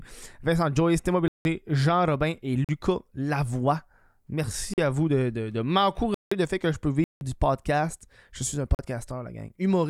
Vincent Joyce, Thémo Bélanger, Jean Robin et Lucas Lavoie. Merci à vous de, m'encourager de fait que je peux vivre du podcast. Je suis un podcasteur, la gang.